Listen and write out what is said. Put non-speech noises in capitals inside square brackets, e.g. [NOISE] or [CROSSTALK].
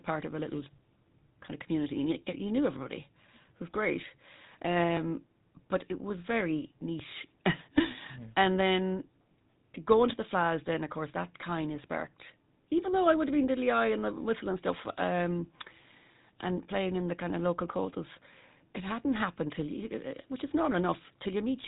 part of a little kind of community and you, you knew everybody. It was great. Um, but it was very niche. yeah. [LAUGHS] And then going to the Fleadhs, then, of course, that kind of sparked. Even though I would have been diddly eye and the whistle and stuff, um, and playing in the kind of local Comhaltas, it hadn't happened till you, uh, which is normal enough, till you meet